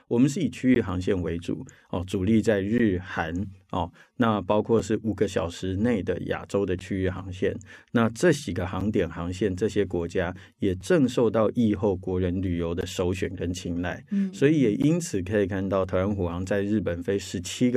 我们是以区域航线为主哦，主力在日韩。哦，那包括是五个小时内的亚洲的区域航线，那这几个航点航线，这些国家也正受到疫后国人旅游的首选跟青睐，嗯，所以也因此可以看到，台湾虎航在日本飞十七